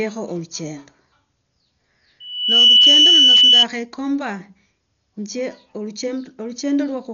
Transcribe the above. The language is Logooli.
njekho oluchendo. Noluchendo luno si ndakho komba. Nje oluchendo iwa